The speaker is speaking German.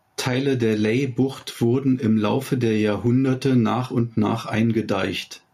Teile der Leybucht wurden im Laufe der Jahrhunderte nach und nach eingedeicht.